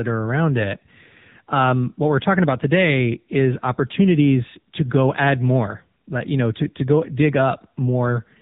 that are around it. Um, what we're talking about today is opportunities to go add more, like, you know, to, to go dig up more